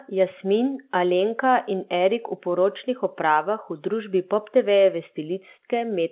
Jasmin, Alenka in Erik v poročnih opravah v družbi poptevejeve stilistke